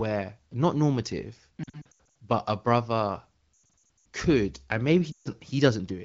where not normative, mm-hmm. but a brother could, and maybe he doesn't. He doesn't do it.